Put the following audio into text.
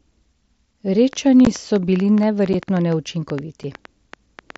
Rečani so bili neverjetno neučinkoviti.